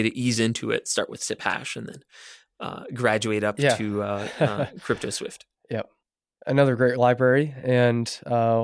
to ease into it, start with SIP hash and then uh, graduate up yeah. to uh, uh, CryptoSwift. Yep. Another great library and uh,